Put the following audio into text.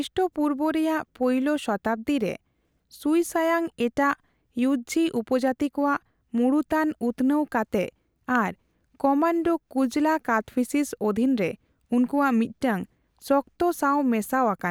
ᱠᱷᱤᱥᱴᱚᱯᱩᱨᱵᱟ ᱨᱮᱭᱟᱜ ᱯᱳᱭᱞᱳ ᱥᱚᱛᱟᱵᱫᱤ ᱨᱮᱥᱩᱭᱥᱟᱭᱟᱝ ᱮᱴᱟᱜ ᱤᱭᱩᱡᱷᱤ ᱩᱯᱚᱡᱟᱛᱤ ᱠᱚᱣᱟᱜ ᱢᱩᱬᱩᱛᱟᱱ ᱩᱛᱱᱟᱹᱣ ᱠᱟᱛᱮᱜ ᱟᱨ ᱠᱚᱢᱟᱱᱰᱩ ᱠᱩᱡᱞᱟ ᱠᱟᱫᱯᱷᱤᱥᱤᱥ ᱚᱫᱷᱤᱱ ᱨᱮ ᱩᱱᱠᱩᱣᱟᱜ ᱢᱤᱫᱴᱟᱝ ᱥᱚᱠᱛᱚ ᱥᱟᱣ ᱢᱮᱥᱟᱣ ᱟᱠᱟᱱᱟ